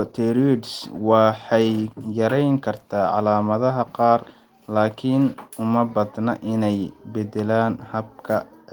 waxay yareyn kartaa calaamadaha qaar, laakiin uma badna inay beddelaan habka